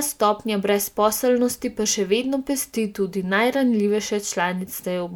stopnja brezposelnosti pa še vedno pest tudi najranljivejše članice